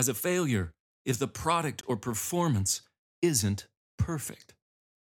a failure if the product or performance isn't perfect.